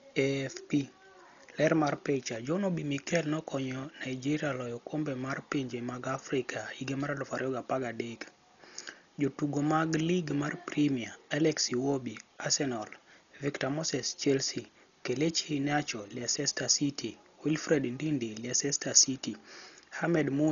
AFP. Ler mar picha, John Mikel Obi nokonyo Nigeria loyo okombe mar pinje mag Afrika higa mar 2013. Jotugo mag Lig mar Premia: Alex Iwobi (Arsenal), Victor Moses (Chelsea), Kelechi Iheanacho (Leicester City), Wilfred Ndidi (Leicester City), Ahmed